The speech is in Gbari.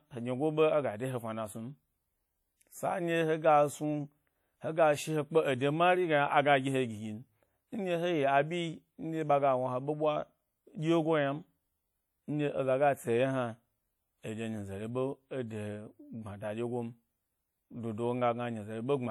nyigo’ be ega de he fnana snum. Sa nɗye hega nu, hega shi he kpe ede mari ge yna a gi he gigin, ndye he yi a ɓyi-ndye ɓaga wna he’ ɓe ɓwa ɗye go ynam, nɗye eza ga tsi eye hna, eɗye nyize re ɓe ede-gbmada o ɗye go m, dodo miga gna nyize re ɓe